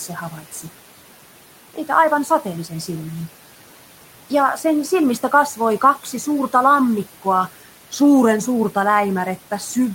se havaitsi. Niitä aivan sateellisen silmiin. Ja sen silmistä kasvoi kaksi suurta lammikkoa, suuren suurta läimärettä, syvää